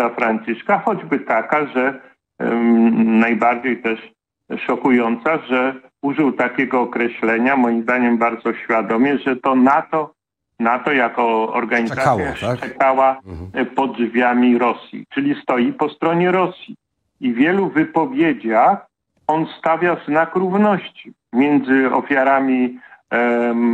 Franciszka, choćby taka, że um, najbardziej też szokująca, że użył takiego określenia, moim zdaniem bardzo świadomie, że to NATO, NATO jako organizacja Czekało, tak? czekała mhm. pod drzwiami Rosji, czyli stoi po stronie Rosji. I w wielu wypowiedziach on stawia znak równości między ofiarami um,